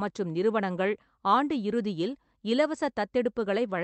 மற்றும் நிறுவனங்கள் ஆண்டு இறுதியில் இலவச தத்தெடுப்புகளை